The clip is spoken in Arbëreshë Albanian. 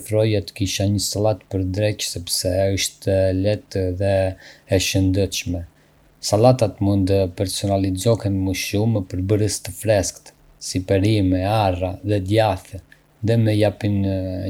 preferoja të kisha një sallatë për drekë sepse është e lehtë dhe e shëndetshme. Sallatat mund të personalizohen me shumë përbërës të freskët, si perime, arra dhe djathë, dhe më japin